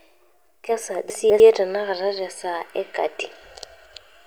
kesaaja siyie tenakata tee esaa ee kati